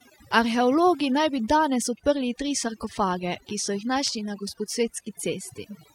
Arheologi naj bi danes odprli tri sarkofage, ki so jih našli na Gosposvetski cesti.